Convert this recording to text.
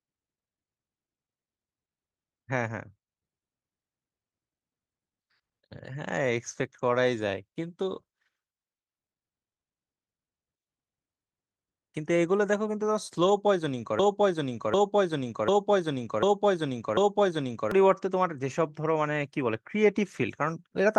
হ্যাঁ হ্যাঁ হ্যাঁ এক্সপেক্ট করাই যায় কিন্তু কিন্তু এগুলো দেখো কিন্তু স্লো পয়জনিং করে পরিবর্তে তোমার যেসব ধরো মানে কি বলে ক্রিয়েটিভ ফিল্ড কারণ এরা তো